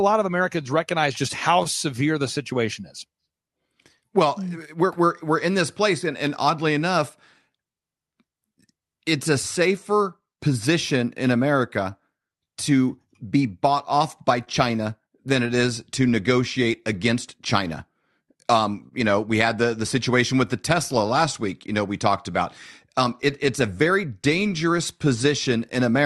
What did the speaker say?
lot of Americans recognize just how severe the situation is. Well, we're, we're, we're in this place. And, and oddly enough, it's a safer position in America to be bought off by China than it is to negotiate against China. Um, you know, we had the the situation with the Tesla last week. You know, we talked about. Um, it, it's a very dangerous position in